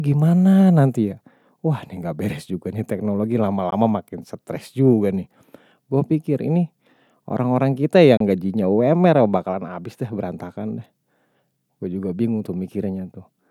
gimana nanti ya wah nih gak beres juga nih teknologi. Lama-lama makin stres juga nih. Gue pikir ini orang-orang kita yang gajinya umr bakalan abis deh berantakan deh. Gue juga bingung tuh mikirannya tuh.